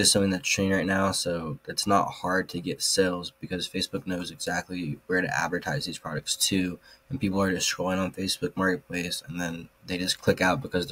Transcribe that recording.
just something that's trending right now. So it's not hard to get sales because Facebook knows exactly where to advertise these products to. And people are just scrolling on Facebook Marketplace and then they just click out because